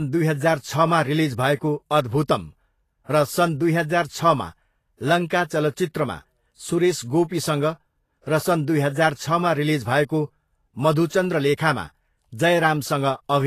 दुई हजार छमा रिलिज भएको अद्भुतम, र सन् दुई हजार छमा लङ्का चलचित्रमा सुरेश गोपीसँग र सन् दुई हजार छमा रिलिज भएको मधुचन्द्रलेखामा जयरामसँग